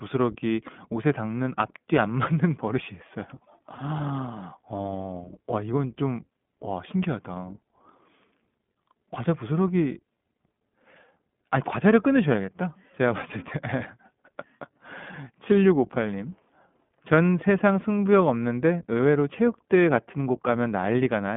부스러기 옷에 닦는 앞뒤 안 맞는 버릇이 있어요. 아. 어, 와 이건 좀 와 신기하다. 과자 부스러기 아니 과자를 끊으셔야겠다. 제가 봤을 때 7658님 전 세상 승부욕 없는데 의외로 체육대회 같은 곳 가면 난리가